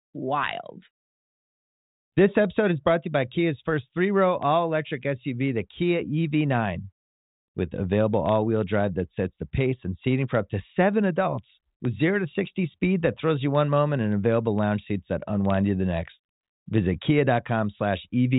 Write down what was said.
wild. This episode is brought to you by Kia's first three row all electric SUV, the Kia EV9 with available all-wheel drive that sets the pace and seating for up to seven adults with 0 to 60 speed that throws you one moment and available lounge seats that unwind you the next visit kia.com slash